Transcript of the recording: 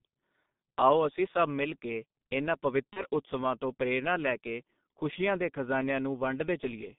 ਆਓ ਅਸੀਂ ਸਭ ਮਿਲ ਕੇ ਇਨਾਂ ਪਵਿੱਤਰ ਉਤਸਵਾਂ ਤੋਂ ਪ੍ਰੇਰਣਾ ਲੈ ਕੇ ਖੁਸ਼ੀਆਂ ਦੇ ਖਜ਼ਾਨਿਆਂ ਨੂੰ ਵੰਡਦੇ ਚੱਲੀਏ।